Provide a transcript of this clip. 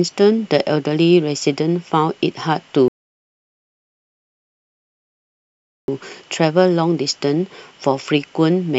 instance the elderly residents found it hard to travel long distances for frequent